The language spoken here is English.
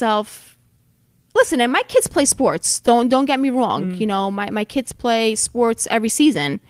myself, "Listen, and my kids play sports. Don't don't get me wrong. Mm. You know, my my kids play sports every season."